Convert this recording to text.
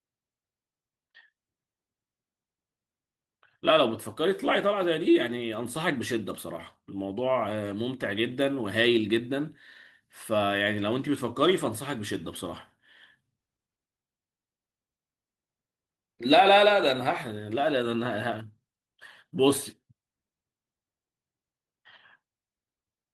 لا لو بتفكري تطلعي طلعة زي دي يعني أنصحك بشدة بصراحة الموضوع آه، ممتع جدا وهايل جدا فيعني لو انت بتفكري فأنصحك بشدة بصراحة لا لا لا ده انا هح... لا لا ده انا ه- بص